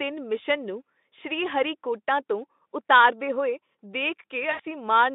ਤਿੰਨ ਮਿਸ਼ਨ ਨੂੰ ਸ਼੍ਰੀਹਰੀਕੋਟਾ ਤੋਂ ਉਤਾਰਦੇਹੋਏ ਦੇਖ ਕੇ ਅਸੀਂ ਮਾਣ